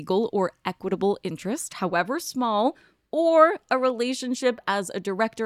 legal or equitable interest, however small, or a relationship as a director,